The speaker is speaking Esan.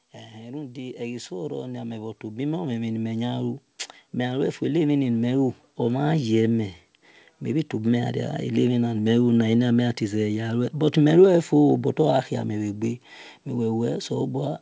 ehe rudee eghe so ro nia mebho tobi mel omhan emhisa nime mel bho to bimelu mel gha lue ro mi wel enamhi na ni mel lunu omhan yeme ei-nia mel gha sede ya lue but mel bho lue fo but ogha khia mel bhi nia okhia me bhe gbe